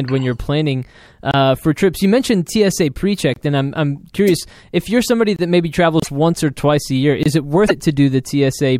when you're planning uh, for trips. You mentioned TSA PreCheck, and I'm I'm curious if you're somebody that maybe travels once or twice a year, is it worth it to do the TSA